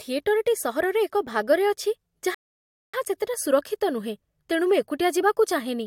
ଥିଏଟରଟି ସହରର ଏକ ଭାଗରେ ଅଛି ଯାହା ସେତେଟା ସୁରକ୍ଷିତ ନୁହେଁ, ତେଣୁ ମୁଁ ଏକୁଟିଆ ଯିବାକୁ ଚାହେଁନି।